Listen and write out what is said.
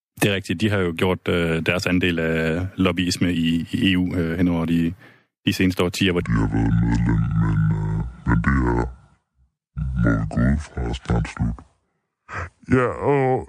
Det er rigtigt. De har jo gjort øh, deres andel af lobbyisme i, i EU øh, hen over de, de seneste årtier, hvor de har været medlem, men, øh, men det er, må vi gå ud fra, snart slut. Ja, og